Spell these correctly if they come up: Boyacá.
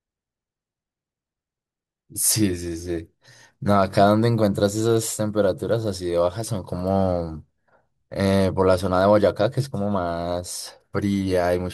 Sí, sí, sí. No, acá donde encuentras esas temperaturas así de bajas son como eh, por la zona de Boyacá, que es como más fría, hay mucha